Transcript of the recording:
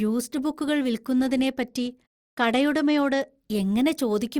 Used ബുക്കുകള്‍ വിൽക്കുന്നതിനെ പറ്റി കടയുടമയോട് എങ്ങനെ ചോദിക്കുമെന്നാ.